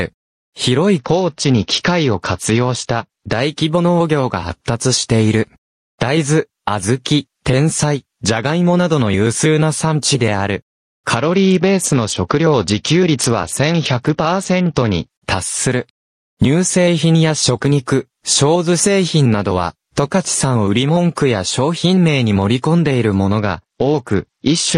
る。広い高地に機械を活用した大規模農業が発達している。大豆、小豆、天才、ジャガイモなどの有数な産地である。カロリーベースの食料自給率は1100%に達する。乳製品や食肉、小豆製品などは、十勝産売り文句や商品名に盛り込んでいるものが多く、一種